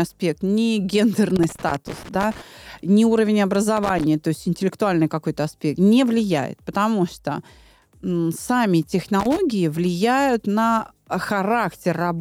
аспект, не гендерный статус, да, не уровень образования, то есть интеллектуальный какой-то аспект не влияет, потому что сами технологии влияют на характер